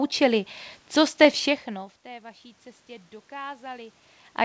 naučili, co jste všechno v té vaší cestě dokázali a